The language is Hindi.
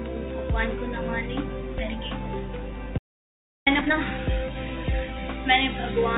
हूँ भगवान को नमाने घर के मैंने अपना मैंने भगवान